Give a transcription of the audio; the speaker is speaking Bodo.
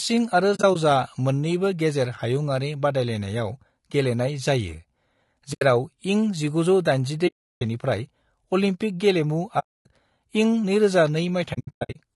हारसिं आरो जावजा मोननैबो गेजेर हायुंआरि बादायलायनायाव गेलेनाय जायो, जेराव इं 1988 माइथायनिफ्राय अलिम्पिक गेलेमु इं 2002 माइथायनिफ्राय